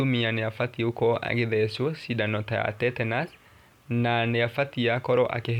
mũtumia nĩ abatiĩ gũkorwo agĩthecwo cindano ta ya tetenus na nĩ abatie gũkorwo akĩheo